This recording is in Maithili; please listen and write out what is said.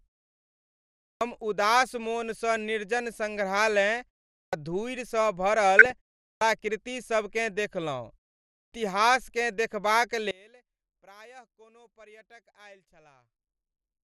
हम उदास मोनसँ निर्जन सङ्ग्रहालय धूरिसँ भरल कलाकृति सबकेँ देखलहुँ। इतिहासकेँ देखबाक लेल प्रायेः कोनो पर्यटक आएल छलाह।